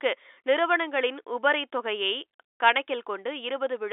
நிறுவனங்களின் உபரித் தொகையை கணக்கில் கொண்டு இருபது